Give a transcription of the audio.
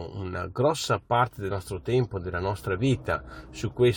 una grossa parte del nostro tempo, della nostra vita su